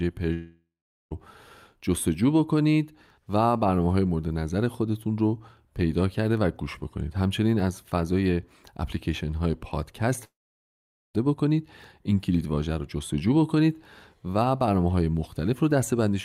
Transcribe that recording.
پرژن رو جستجو بکنید و برنامه های مورد نظر خودتون رو پیدا کرده و گوش بکنید همچنین از فضای اپلیکیشن های پادکست بکنید این کلید واژه رو جستجو بکنید و برنامه های مختلف رو دسته بندی